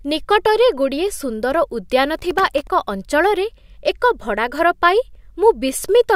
ନିକଟରେ ଗୁଡ଼ିଏ ସୁନ୍ଦର ଉଦ୍ୟାନ ଥିବା ଏକ ଅଞ୍ଚଳରେ ଏକ ଭଡ଼ାଘର ପାଇ ମୁଁ ବିସ୍ମିତ